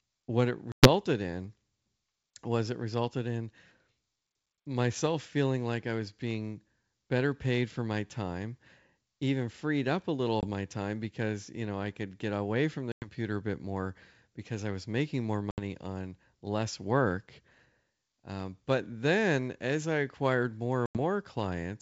what it resulted in was it resulted in myself feeling like i was being better paid for my time, even freed up a little my time because, you know, I could get away from the computer a bit more because I was making more money on less work. Um, but then as I acquired more more clients,